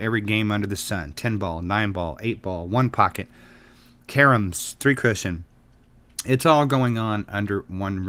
every game under the sun 10 ball, 9 ball, 8 ball, 1 pocket, caroms, 3 cushion. It's all going on under one